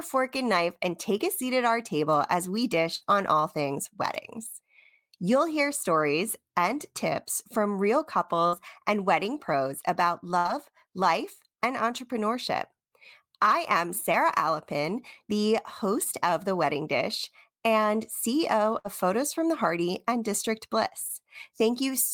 fork and knife and take a seat at our table as we dish on all things weddings. You'll hear stories and tips from real couples and wedding pros about love, life, and entrepreneurship. I am Sara Alapin, the host of The Wedding Dish and CEO of Photos from the Hardy and District Bliss. Thank you